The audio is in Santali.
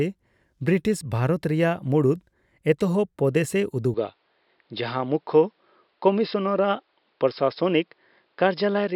ᱨᱮ ᱵᱤᱴᱤᱥ ᱵᱷᱟᱨᱚᱛ ᱨᱮᱭᱟᱜ ᱢᱩᱲᱩᱫ ᱮᱛᱚᱦᱚᱵ ᱯᱚᱫᱮᱥᱼᱮ ᱩᱫᱩᱜᱟ ᱡᱟᱦᱟᱸ ᱢᱩᱠᱠᱷᱚ ᱠᱚᱢᱤᱥᱚᱱᱟᱨᱟᱜ ᱯᱨᱚᱥᱟᱥᱚᱱᱤᱠ ᱠᱟᱨᱡᱟᱞᱚᱭ